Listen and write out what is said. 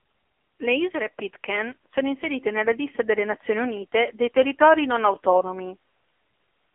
Le isole Pitcairn sono inserite nella lista delle Nazioni Unite dei territori non autonomi.